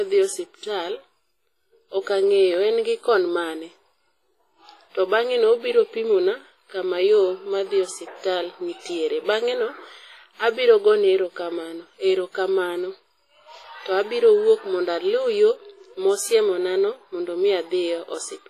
madhi osiptal okang'eyo, en gi kon mane. To bang'eno obiro pimona kama yo madhi osiptal nitiere, bang'e no abiro gone erokamano. Achieng: Erokamano. To abiro wuok mondo alu yo mosiemonano mondo omi adhiyo osiptal.